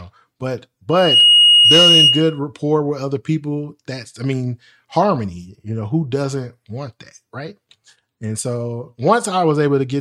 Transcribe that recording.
but but building good rapport with other people. That's I mean harmony. You know, who doesn't want that, right? And so once I was able to get